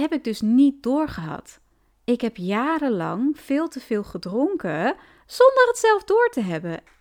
heb ik dus niet doorgehad. Ik heb jarenlang veel te veel gedronken zonder het zelf door te hebben.